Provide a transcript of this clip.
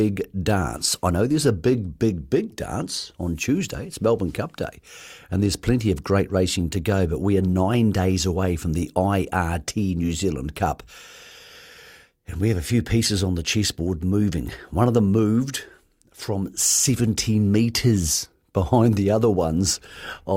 dance. I know there's a big, big, big dance on Tuesday. It's Melbourne Cup Day, and there's plenty of great racing to go, but we are nine days away from the IRT New Zealand Cup. And we have a few pieces on the chessboard moving. One of them moved from 70 metres behind the other ones